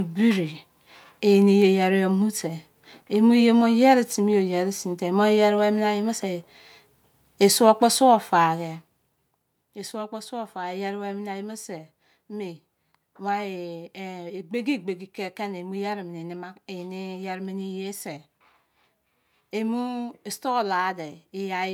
biei, eniye yeri yo mute! E mu ye mu yeri yo yeri sin tebe, mo yeri were miye bo, e suwor kpo suwor fa-e, e suwor kpo suwor fa-e eni yeri were miye bose. waye ehn!!! Egbegi egbegi ke keni emu ye-ri were mi kpo, eni yeri mene ye se. Emu store lade, e fie yeri